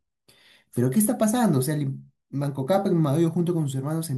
Pero ¿qué está pasando? O sea, el im- Manco Cápac Mayo junto con sus hermanos